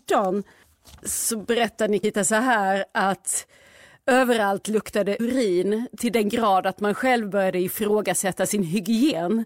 så berättar Nikita så här att överallt luktade urin till den grad att man själv började ifrågasätta sin hygien